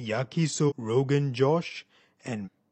Yaki Soba Rogan Josh and